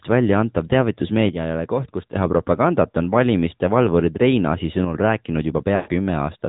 välja antav teavitusmeedia ei ole koht, kus teha propagandat, on valimiste valvurid Reinaasi sõnul rääkinud juba pea kümme